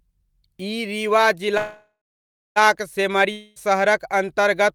ई रीवा जिलाक सेमरिया शहरक अन्तर्गत